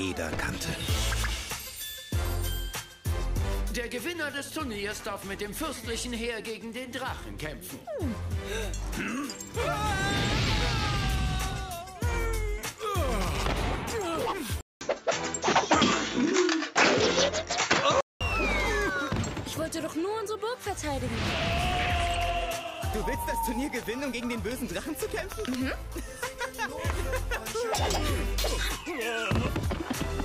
jeder kannte. Der Gewinner des Turniers darf mit dem fürstlichen Heer gegen den Drachen kämpfen. Ich wollte doch nur unsere Burg verteidigen. Du willst das Turnier gewinnen, um gegen den bösen Drachen zu kämpfen? Mhm.